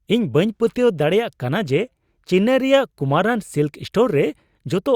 ᱤᱧ ᱵᱟᱹᱧ ᱯᱟᱹᱛᱭᱟᱹᱣ ᱫᱟᱲᱮᱭᱟᱜ ᱠᱟᱱᱟ ᱡᱮ ᱪᱮᱱᱱᱟᱭ ᱨᱮᱭᱟᱜ ᱠᱩᱢᱟᱨᱟᱱ ᱥᱤᱞᱠᱥ ᱥᱴᱳᱨ ᱨᱮ ᱡᱚᱛᱚ